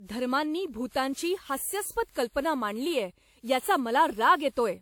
धर्मांनी भूतांची हास्यास्पद कल्पना मांडलीये याचा मला राग येतोय.